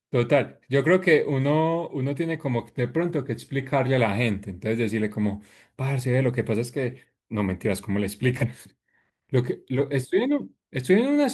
Total, yo creo que uno, uno tiene como que de pronto que explicarle a la gente, entonces decirle como, parce, ve, lo que pasa es que, no mentiras, ¿cómo le explican? Lo que, lo, estoy en, un- estoy en una